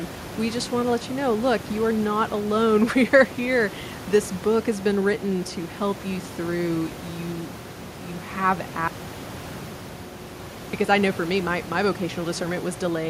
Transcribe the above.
we just want to let you know look you are not alone we are here this book has been written to help you through you you have because I know for me my my vocational discernment was delayed